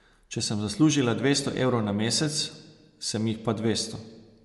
Če sem zaslužila dvesto evrov na mesec, sem jih pa dvesto.